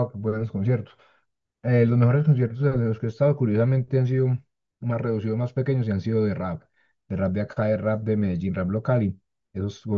que buenos conciertos. eh, los mejores conciertos de los que he estado, curiosamente, han sido más reducidos, más pequeños y han sido de rap, de rap de acá, de rap de Medellín, rap local. Y esos